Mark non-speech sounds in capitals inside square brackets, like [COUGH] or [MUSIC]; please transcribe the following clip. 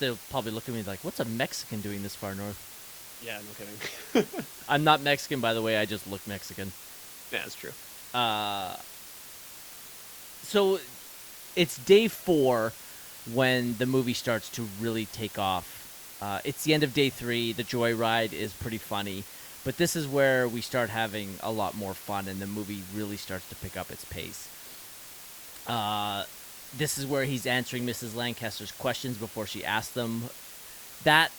they'll probably look at me like, "What's a Mexican doing this far north?" Yeah, no kidding. [LAUGHS] I'm not Mexican, by the way. I just look Mexican. Yeah, that's true. Uh, so it's day four when the movie starts to really take off. Uh, it's the end of day three. The joyride is pretty funny, but this is where we start having a lot more fun, and the movie really starts to pick up its pace. Uh, this is where he's answering Mrs. Lancaster's questions before she asks them. That